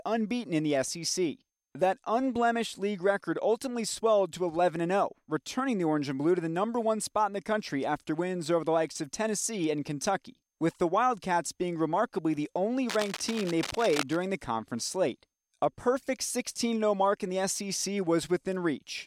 unbeaten in the SEC. That unblemished league record ultimately swelled to 11 0, returning the Orange and Blue to the number one spot in the country after wins over the likes of Tennessee and Kentucky, with the Wildcats being remarkably the only ranked team they played during the conference slate. A perfect 16 0 mark in the SEC was within reach,